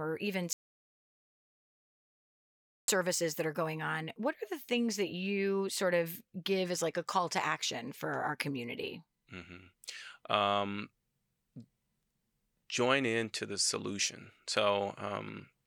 or even services that are going on, what are the things that you sort sort of give as like a call to action for our community? Mm-hmm. Um, join in to the solution. So, um,